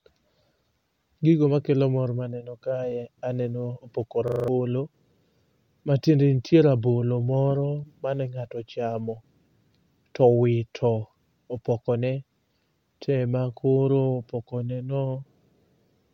Gigo makelo mor maneno kae aneno opoko rabolo matiende ni nitie rabolo moro mane ng'ato ochamo to owito opokone to ema koro